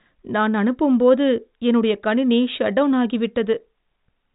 நான் அனுப்பும்போது என்னுடைய கணினி ஷட் டவுன் ஆகிவிட்டது.